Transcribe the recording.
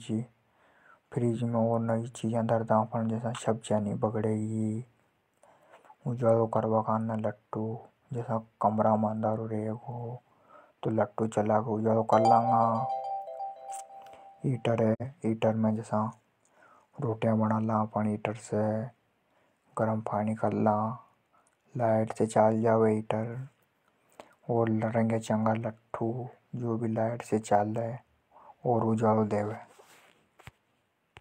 ओर चीजा धर दा उमै। उजाला काने लट्टू। हीटर पे जसा रोटी बणा ला। गरम पानी कर ला।